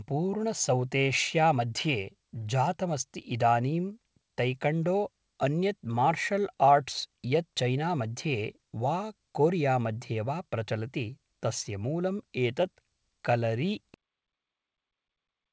सम्पूर्णसौतेष्या मध्ये जातमस्ति इदानीं तैकण्डो अन्यद् मार्शल् आर्ट्स् यद् चैना मध्ये वा कोरिया मध्ये वा प्रचलति तस्य मूलम् एतद् कलरी